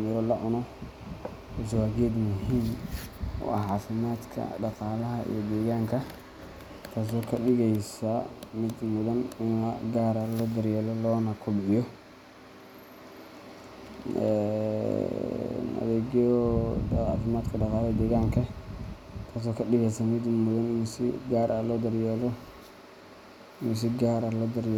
miro la cuno, balse waa geed muhiim u ah caafimaadka, dhaqaalaha, iyo deegaanka, taasoo ka dhigaysa mid mudan in si gaar ah loo daryeelo